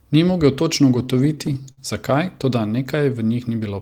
Ni mogel točno ugotoviti, zakaj, toda nekaj v njih ni bilo